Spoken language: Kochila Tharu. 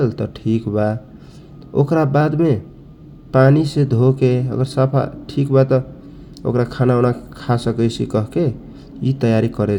ओकरा धोयला के बाद मे खाना खासकेला